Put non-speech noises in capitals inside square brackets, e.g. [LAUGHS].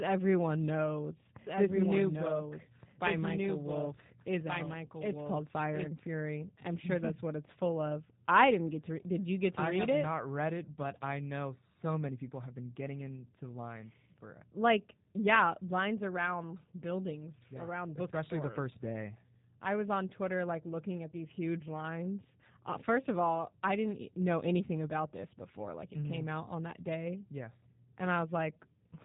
everyone knows, this new book by Michael Wolff is out. It's called Fire and Fury. I'm sure that's [LAUGHS] what it's full of. I didn't get to. Re- Did you get to I read it? I have not read it, but I know so many people have been getting into lines for it. Like, yeah, lines around buildings, yes, around bookstores. Especially the first day. I was on Twitter, like looking at these huge lines. Uh, first of all, I didn't know anything about this before. Like, it mm-hmm. came out on that day. Yes. And I was like,